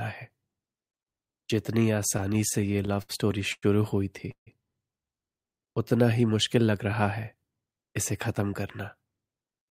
है जितनी आसानी से ये लव स्टोरी शुरू हुई थी उतना ही मुश्किल लग रहा है इसे खत्म करना